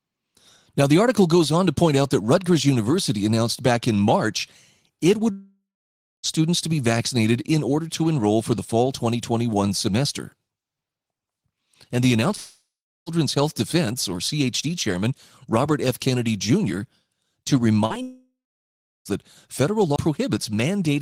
Now, the article goes on to point out that Rutgers University announced back in March it would students to be vaccinated in order to enroll for the fall 2021 semester and the announcement Children's Health Defense, or CHD Chairman Robert F. Kennedy Jr., to remind that federal law prohibits mandating